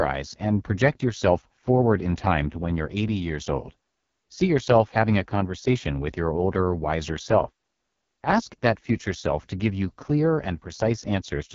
eyes and project yourself forward in time to when you're 80 years old. See yourself having a conversation with your older, wiser self. Ask that future self to give you clear and precise answers to